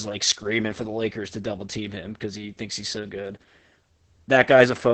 like screaming for the Lakers to double team him because he thinks he's so good. That guy's a